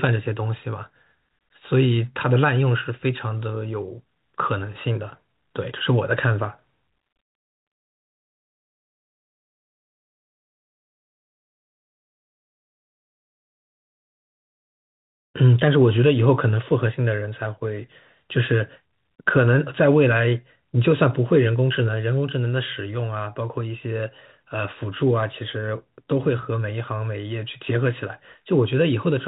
范这些东西嘛，所以它的滥用是非常的有可能性的。对，这是我的看法。嗯，但是我觉得以后可能复合性的人才会，就是可能在未来，你就算不会人工智能，人工智能的使用啊，包括一些呃辅助啊，其实都会和每一行每一业去结合起来。就我觉得以后的专